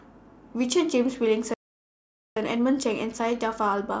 Richard James Wilkinson Edmund Cheng and Syed Jaafar Albar